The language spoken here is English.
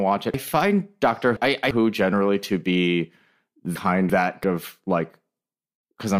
watch it. I, I find Doctor Who generally to be that kind of like because I'm